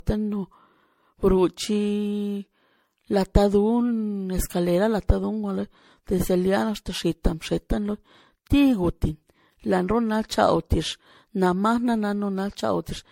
pateno puchi latado un escalera latadun decelar wale el xita xeta no tibuti la no chao xtix nanma na no na tix